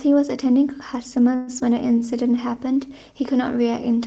he was attending to customers when the incident happened he could not react in